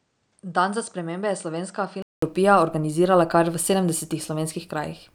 Dan za spremembe je Slovenska filantropija organizirala kar v sedemdesetih slovenskih krajih.